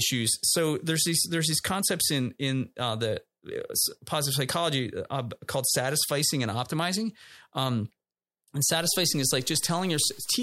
issues so there's these there's these concepts in in uh, the uh, positive psychology uh, called satisficing and optimizing um, and satisficing is like just telling your teaching